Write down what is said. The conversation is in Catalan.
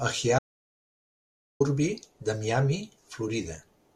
a Hialeah, suburbi de Miami, Florida.